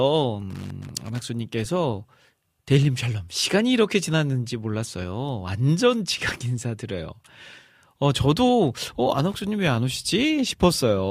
음, 안학수님께서 데일림 샬롬. 시간이 이렇게 지났는지 몰랐어요. 완전 지각 인사드려요. 어, 저도, 어, 안옥수님 왜 안 오시지? 싶었어요.